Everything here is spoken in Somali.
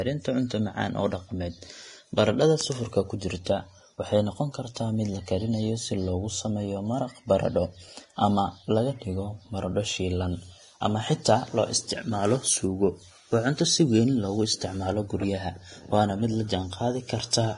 diyaarinta cunto macaan oo dhaqameed. Baradhada sufurka ku jirta waxay noqon kartaa mid la karinayo si loogu sameeyo maraq baradho, ama laga dhigo baradho shiilan, ama xitaa loo isticmaalo suugo. Waa cunto si weyn loogu isticmaalo guryaha, waana mid la jaanqaadi karta